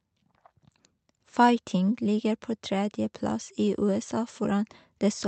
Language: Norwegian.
"Fighting" ligger på tredjeplass i USA, foran "The